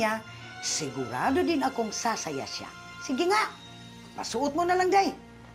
niya, sigurado din akong sasaya siya. Sige nga, pasuot mo na lang, Day.